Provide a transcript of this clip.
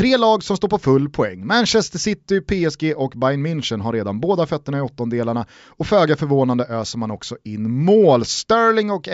tre lag som står på full poäng. Manchester City, PSG och Bayern München har redan båda fötterna i åttondelarna och föga förvånande öser man också in mål. Sterling och